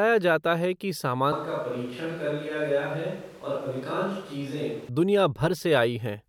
जाता है कि सामान का परीक्षण कर लिया गया है और अधिकांश चीज़ें दुनियाभर से आई हैं।